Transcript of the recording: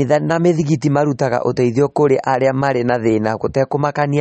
na mĩthigiti marutaga ũteithio kũrĩ arĩa marĩ na thĩna, gũtekũmakania